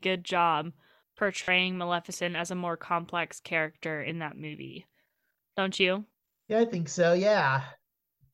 good job portraying Maleficent as a more complex character in that movie. Don't you? Yeah, I think so. Yeah.